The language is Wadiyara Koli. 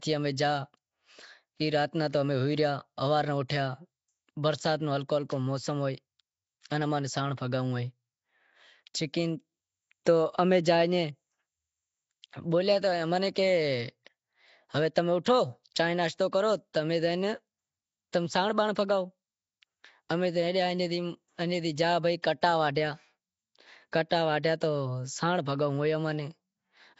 رات رو امیں ہوئی ریا ہوارے نوں اوٹھیا برسات نو ہلکو ہلکو موسم ہوئے امیں سانڑ پھگانڑو اے تو امیں جائے بولیا تا تو اماں نیں کہے ہوے تمیں اوٹھو چانہیں ناشتو کرو پسے سانڑ بانڑ پھگائو، امیں جے آیا تو جاں بھائی کنٹا واڈھیا ، کنٹا واڈھیا تو سانڑ پھگایو